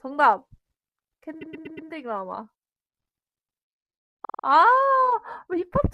정답. 캔디그라마 아 뭐 힙합